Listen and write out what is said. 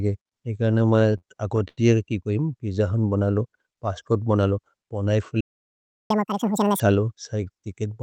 ए कने मे अकोतियेरे कि कोइम्। विस हन् बनलो, पस्स्चोदे बनलो, बनये फुले मो चोर्रेच्तिओन् होइसेन न सलो, सैक् तिच्केत्